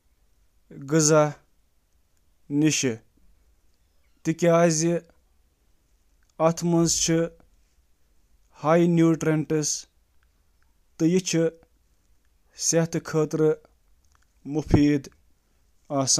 ٲسِتھ تِکیازِ تِم چھِ واریاہ فٲیدٕ پیش کران، بشمول ۔ صحتُک ذائقہٕ، پٲئیدٲری تہٕ